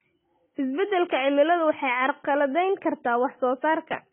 Isbeddelka cimiladu waxay carqaladayn kartaa wax soo saarka.